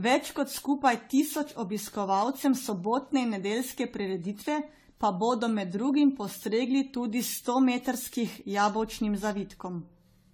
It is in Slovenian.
Več kot skupaj tisoč obiskovalcem sobotne in nedeljske prireditve pa bodo med drugim postregli tudi s stometrskih jabolčnim zavitkom.